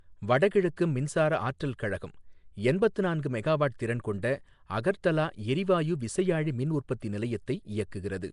வடகிழக்கு மின்சார ஆற்றல் கழகம் எண்பத்து நான்கு மெகாவாட் திறன் கொண்ட அகர்டலா எரிவாயு விசையாழி மின் உற்பத்தி நிலையத்தை இயக்குகிறது.